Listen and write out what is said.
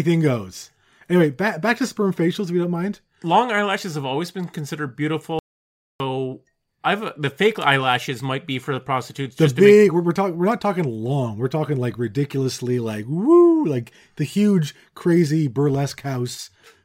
goes. Anyway, back back to sperm facials if you don't mind. Long eyelashes have always been considered beautiful, so I've the fake eyelashes might be for the prostitutes. The big make... we're, we're talking we're not talking long. We're talking like ridiculously like woo like the huge crazy burlesque house